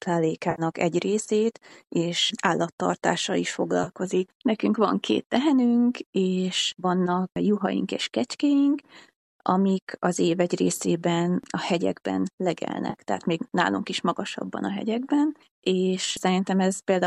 táplálékának egy részét, és állattartással is foglalkozik. Nekünk van két tehenünk, és vannak juhaink és kecskéink, amik az év egy részében a hegyekben legelnek, tehát még nálunk is magasabban a hegyekben, és szerintem ez például